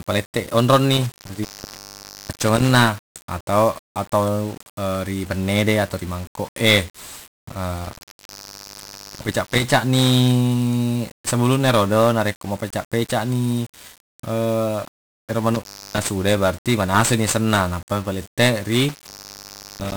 ipaletteq onronni paccongenna atau atau ri fenne de atau ri mangkoq e mapecaq-pecaq ni sebelumna erodo narekko mapecaq-pecaq ni ero manuq nasu de berarti manasuni asenna nappa paletteq ri